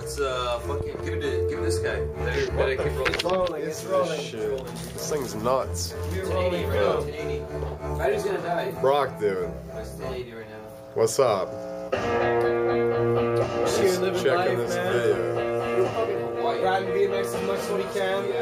It's uh fucking. Give it to give it this guy. Dude, what the rolling. It's rolling. It's rolling. Shit. This thing's nuts. We're rolling, bro. Battery's gonna die. Brock, dude. I'm 1080 right now. What's up? Just checking this video. Riding BMX as much as we can.